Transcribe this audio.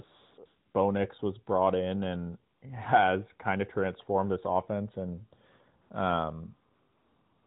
Bo Nix was brought in and has kind of transformed this offense, and um,